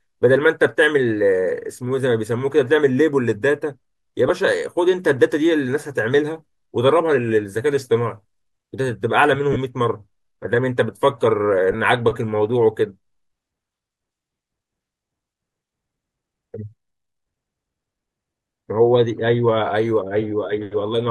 بدل ما انت بتعمل آه، اسمه إيه زي ما بيسموه كده بتعمل ليبل للداتا يا باشا خد انت الداتا دي اللي الناس هتعملها ودربها لل- للذكاء الاصطناعي وده تبقى اعلى منهم 100 مره ما دام انت بتفكر آه، ان عاجبك الموضوع وكده هو دي ايوه ايوه ايوه ايوه الله